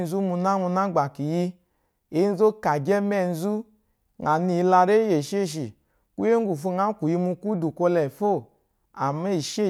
nzú munámuná gbà kì yi, èénzù ɔ́ kàgyí ɛ́mɛ́ɛ nzù. Ŋa yi mu ìyilaréyi íyì èshêshì, kwúyè úŋgwùfo ŋa kwù yi mu kwúdù kwɔlɛɛ̀ fô, àmá èshêshì